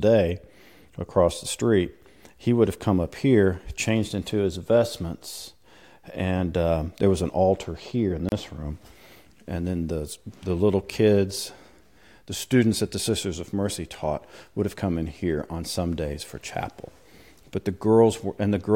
today, across the street. He would have come up here, changed into his vestments, and uh, there was an altar here in this room. And then the, the little kids, the students that the Sisters of Mercy taught, would have come in here on some days for chapel. But the girls were, and the girls